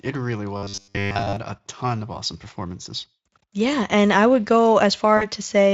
It really was. They had a ton of awesome performances. Yeah, and I would go as far to say